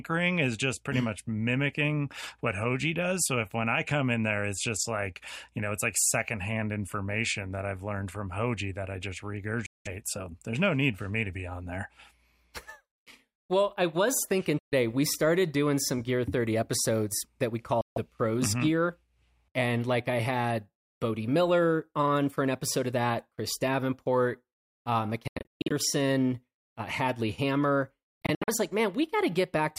tinkering is is just pretty mm. much mimicking what Hoji does. So if when I come in there, it's just like, you know, it's like secondhand information that I've learned from Hoji that I just regurgitate. So there's no need for me to be on there. Well, I was thinking today, we started doing some Gear 30 episodes that we called the Pros mm-hmm. Gear. And like I had Bode Miller on for an episode of that, Chris Davenport, uh, McKenna Peterson, uh, Hadley Hammer. And I was like, man, we got to get back